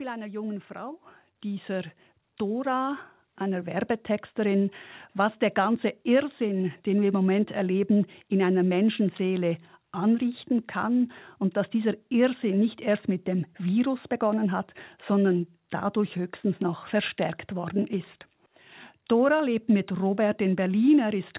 einer jungen Frau, dieser Dora, einer Werbetexterin, was der ganze Irrsinn, den wir im Moment erleben, in einer Menschenseele anrichten kann und dass dieser Irrsinn nicht erst mit dem Virus begonnen hat, sondern dadurch höchstens noch verstärkt worden ist. Dora lebt mit Robert in Berlin. Er ist